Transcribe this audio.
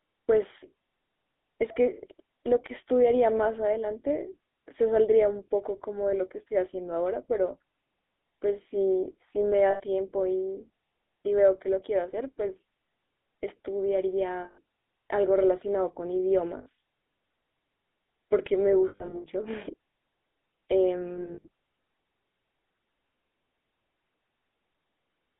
Pues es que lo que estudiaría más adelante se saldría un poco como de lo que estoy haciendo ahora, pero pues si, si me da tiempo y, y veo que lo quiero hacer, pues estudiaría algo relacionado con idiomas, porque me gustan mucho. Em,